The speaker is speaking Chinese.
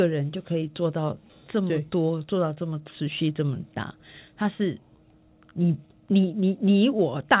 人就可以做到这么多，做到这么持续这么大，他是你、你、你、你、我大